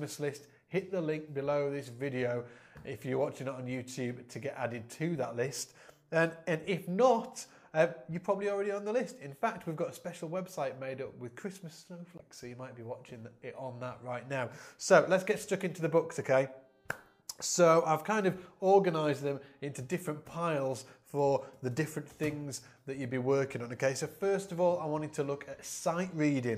list. Hit the link below this video if you're watching it on YouTube to get added to that list. And, and if not, uh, you're probably already on the list. In fact, we've got a special website made up with Christmas snowflakes, so you might be watching it on that right now. So let's get stuck into the books, okay? So I've kind of organized them into different piles for the different things that you'd be working on. Okay, so first of all, I wanted to look at sight reading.